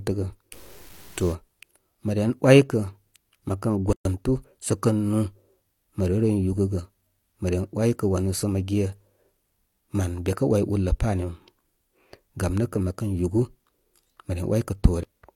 gontəgə to, mə ren ‘waykə. Mə kən gontu sə kən nú, mə rew ren yugəgə. Mə ren ‘wakə wanúú sə mə ge mən be kə ‘way urlə pá ani. Gam nə kə mə kən yúgú, mə ren ‘waykə toore.